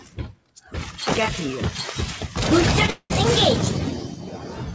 Get here. Boosters engaged.